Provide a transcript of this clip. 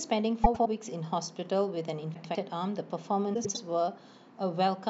spending four weeks in hospital with an infected arm the performances were A welcome